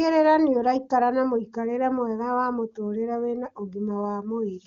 Tigĩrĩra nĩũraikara na mũikarĩre mwega wa mũtũrire wĩna ũgima wa mwĩrĩ